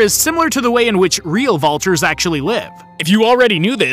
is similar to the way in which real vultures actually live. If you already knew this,